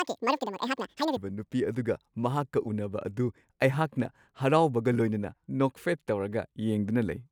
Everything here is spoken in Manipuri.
ꯑꯩꯍꯥꯛꯀꯤ ꯃꯔꯨꯞꯀꯤꯗꯃꯛ ꯑꯩꯍꯥꯛꯅ ꯍꯥꯏꯅꯕꯤꯕ ꯅꯨꯄꯤ ꯑꯗꯨꯒ ꯃꯍꯥꯛꯀ ꯎꯟꯅꯕ ꯑꯗꯨ ꯑꯩꯍꯥꯛꯅ ꯍꯔꯥꯎꯕꯒ ꯂꯣꯏꯅꯅ ꯅꯣꯛꯐꯦꯠ ꯇꯧꯔꯒ ꯌꯦꯡꯗꯨꯅ ꯂꯩ ꯫